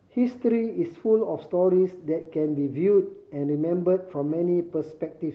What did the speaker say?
history is full of stories that can be viewed and remembered from many perspectives